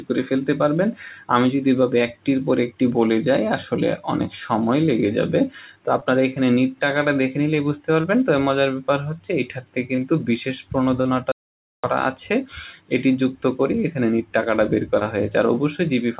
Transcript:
করে ফেলতে পারবেন আমি যদি এভাবে একটির পর একটি বলে যাই আসলে অনেক সময় লেগে যাবে তো আপনারা এখানে নিট টাকাটা দেখে নিলেই বুঝতে পারবেন তো মজার ব্যাপার হচ্ছে এটাতে কিন্তু বিশেষ প্রণোদনাটা করা আছে এটি যুক্ত করে এখানে নিট টাকাটা বের করা হয়েছে আর অবশ্যই জিবি